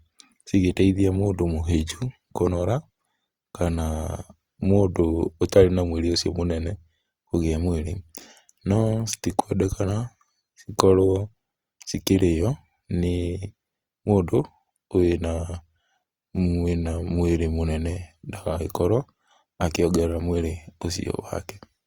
cigĩteithia mũndũ mũhĩnju kũnora, kana mũndũ ũtarĩ na mwĩrĩ ũcio mũnene kũgĩa mwĩrĩ. No, citikwendekana cikorwo cikĩrĩo nĩ mũndũ wĩna, wĩna mwĩrĩ mũnene ndagagĩkorwo akĩongerera mwĩrĩ ũcio wake.